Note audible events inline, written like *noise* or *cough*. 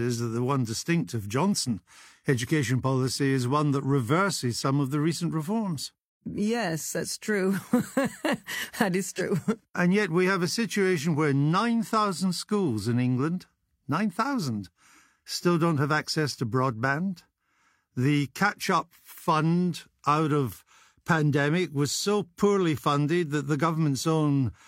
is that the one distinctive Johnson education policy is one that reverses some of the recent reforms. Yes, that's true. *laughs* that is true. *laughs* And yet, we have a situation where 9,000 schools in England, 9,000, still don't have access to broadband. The catch up fund out of pandemic was so poorly funded that the government's own